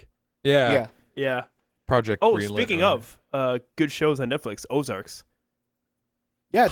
Yeah, yeah, yeah. Project. Oh, greenlit, speaking of uh, good shows on Netflix, Ozarks. Yeah, it's